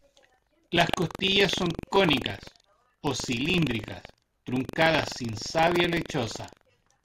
Las costillas son cónicas o cilíndricas truncadas sin savia lechosa.